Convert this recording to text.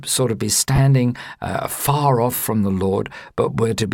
sort of be standing uh, far off from the Lord, but we're to be